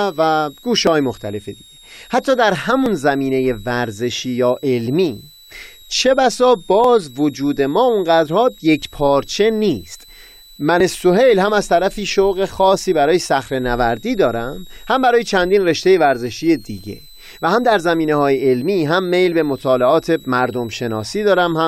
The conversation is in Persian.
و گوشه های مختلف دیگه حتی در همون زمینه ورزشی یا علمی چه بسا باز وجود ما اونقدرها یک پارچه نیست من سهیل هم از طرفی شوق خاصی برای صخره نوردی دارم هم برای چندین رشته ورزشی دیگه و هم در زمینه های علمی هم میل به مطالعات مردم شناسی دارم هم